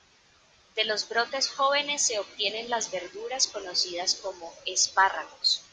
De los brotes jóvenes se obtienen las verduras conocidas como "espárragos".